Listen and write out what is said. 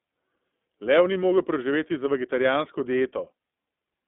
Lev ne bi mogel preživeti z vegetarijansko dieto.